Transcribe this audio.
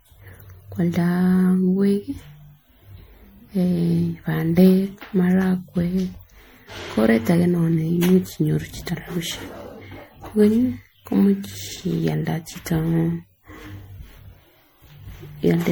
kwalda ingwek kii, pandek maragwek ko oret age non neimuch inyoru chito rabishek kokenyi ko imuch iade , ialde